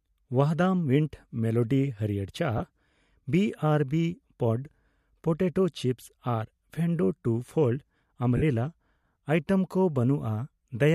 ᱣᱟᱦᱫᱟᱢ mint melody ᱦᱟᱲᱭᱟᱹᱨ ᱪᱟ, ᱵᱤᱟᱨᱵᱤ ᱯᱚᱯᱰ ᱯᱚᱴᱮᱴᱳ ᱪᱤᱯᱥ ᱟᱨ Fendo two fold umbrella item ᱠᱚ ᱵᱟᱹᱱᱩᱜᱼᱟ, ᱫᱟᱭᱟ